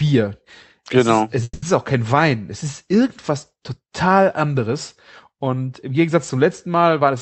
Bier. Genau. Es ist, genau. es ist auch kein Wein. Es ist irgendwas total anderes. Und im Gegensatz zum letzten Mal war das